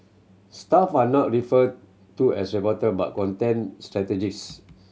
staff are not referred to as reporter but content strategists